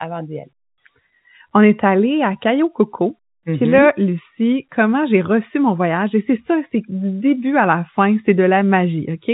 avant d'y aller? On est allé à Cayo Coco. Puis là, mm-hmm. Lucie, comment j'ai reçu mon voyage? Et c'est ça, c'est du début à la fin, c'est de la magie, OK?